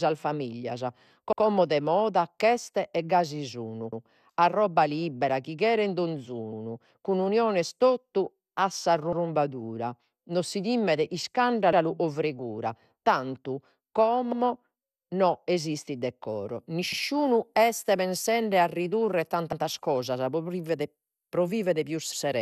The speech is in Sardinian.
sas familias, como de moda ch'est e gasi sun. A roba libera chi cheren donz'unu cun uniones totu a s'arrumbadura, no si timet iscandalu o fregura, tantu como no esistit decoro. Nisciunu est pensende a ridurre tantas cosas pro pro vivere pius